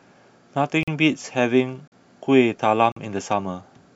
nothing beats having Kuih Talam in the summer